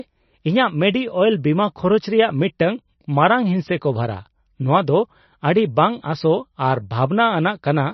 ᱤᱧᱟᱹᱜ ᱢᱮᱰᱤᱼᱳᱭᱮᱞ ᱵᱤᱢᱟᱹ ᱠᱷᱚᱨᱚᱪ ᱨᱮᱭᱟᱜ ᱢᱤᱫᱴᱟᱝ ᱢᱟᱨᱟᱝ ᱦᱤᱸᱥᱮ ᱠᱚᱵᱷᱟᱨᱟ ᱾ᱱᱚᱶᱟ ᱫᱚ ᱟᱹᱰᱤ ᱵᱟᱝ ᱟᱥᱚᱜ ᱟᱨ ᱵᱷᱟᱵᱱᱟ ᱟᱱᱟᱜ ᱠᱟᱱᱟ